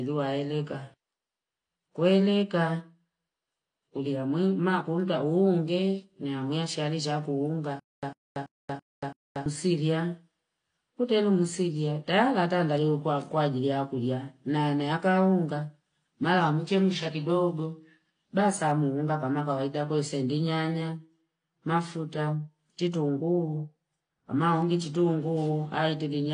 yaduwa eleka. Kueleka. Kulia mwingi. Ma kunda uunge. Yamia sharisha kuunga. musilia. Kutelu musilia. Taya la tanda yukuwa kwa jiri ya kulia. Na yaka unga. Mala wa mchemusha pidogo. Basa muunga. Kama kawaita koe sendinyanya. Mafuta. Titungu. Ma ungi titungu.